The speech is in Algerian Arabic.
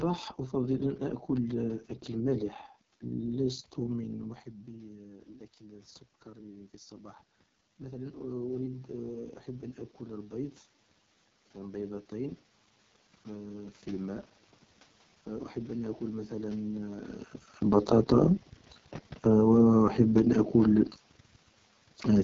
الصباح أفضل أن آكل أكل مالح لست من محبي الأكل السكري في الصباح مثلا أريد أحب أن آكل البيض مثلا بيضتين في الماء أحب أن آكل مثلا بطاطا و أحب أن آكل